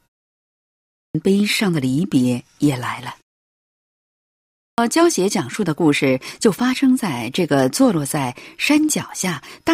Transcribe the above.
悲伤的离别也来了。《胶鞋》讲述的故事就发生在这个坐落在山脚下、大